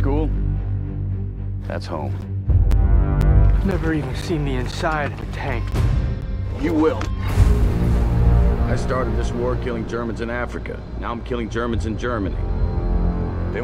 school? That's home never even seen the inside of a tank. You will. I started this war killing Germans in Africa. Now I'm killing Germans in Germany. Been